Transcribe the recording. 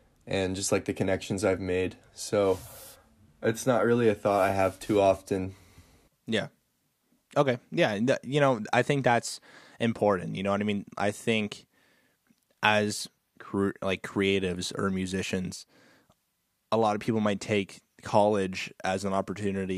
and just like the connections I've made. So it's not really a thought I have too often. Yeah. Okay. Yeah. you know, I think that's important. You know what I mean? I think as cre- like creatives or musicians, a lot of people might take college as an opportunity